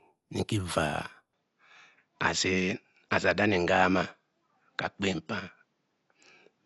nki vaa azen, azadami ngama ka akpen paam